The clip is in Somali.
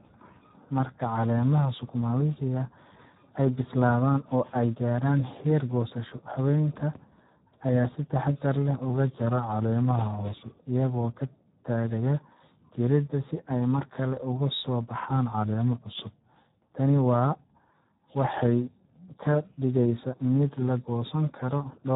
Marka caleemaha sukuma wiki ay bislaadaan oo ay gaaraan heer goosasho, haweenka ayaa si taxaddar leh uga jara caleemaha hoose, iyagoo ka tagaya jirida si ay mar kale uga soo baxaan caleemo cusub. Tani waxay ka dhigeysaa mid la goosan karo